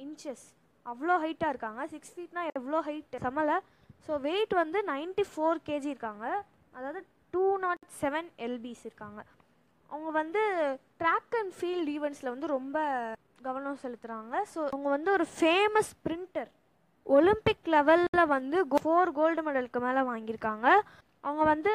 inches அவ்வளோ ஹைட்டாக இருக்காங்க சிக்ஸ் ஃபீட்னா எவ்வளோ ஹைட் சமலை ஸோ வெயிட் வந்து நைன்ட்டி ஃபோர் கேஜி இருக்காங்க அதாவது டூ நாட் செவன் எல்பிஸ் இருக்காங்க அவங்க வந்து ட்ராக் அண்ட் ஃபீல்ட் ஈவெண்ட்ஸில் வந்து ரொம்ப கவனம் செலுத்துகிறாங்க ஸோ அவங்க வந்து ஒரு ஃபேமஸ் பிரிண்டர் ஒலிம்பிக் லெவலில் வந்து ஃபோர் கோல்டு மெடலுக்கு மேலே வாங்கியிருக்காங்க அவங்க வந்து